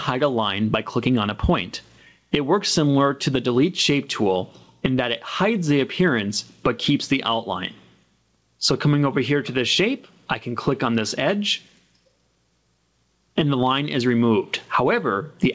hide a line by clicking on a point. It works similar to the Delete Shape tool in that it hides the appearance but keeps the outline. So coming over here to this shape, I can click on this edge and the line is removed. However, the